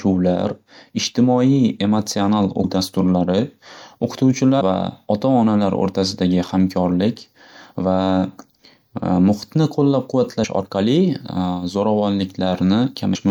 yondashuvlar, ijtimoiy emotsional dasturlari, o'qituvchilar va ota-onalar o'rtasidagi hamkorlik va muhitni qo'llab quvvatlash orqali zo'ravonliklarni kamaytirish